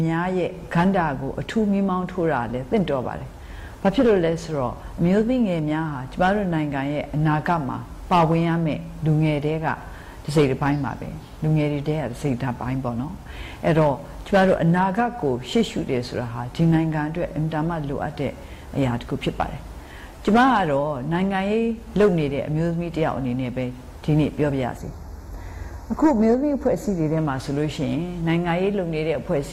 များရဲ့ခန္ဓာကိုအထူးမြမောင်းထိုးတာလည်းသင့်တော်ပါတယ်။ဘာဖြစ်လို့လဲဆိုတော့အမျိုးသမီးငယ်များဟာကျမတို့နိုင်ငံရဲ့အနာဂတ်မှာပါဝင်ရမယ့်လူငယ်တွေကတစ်စိတ်တစ်ပိုင်းပါပဲလူငယ်တွေတဲကတစ်စိတ်တစ်ပိုင်းပေါ့နော်အဲ့တော့ကျမတို့အနာဂတ်ကိုရှေ့ရှုတယ်ဆိုတာဟာဒီနိုင်ငံအတွက်အင်တာမလိုအပ်တဲ့အရာတစ်ခုဖြစ်ပါတယ်ကျမကတော့နိုင်ငံရေးလုပ်နေတဲ့အမျိုးသမီးတယောက်အနေနဲ့ပဲဒီနေ့ပြောပြရစီအခုမျိုးသမီးအဖွဲ့အစည်းတွေထဲမှာဆိုလို့ရှိရင်နိုင်ငံရေးလုပ်နေတဲ့အဖွဲ့အစ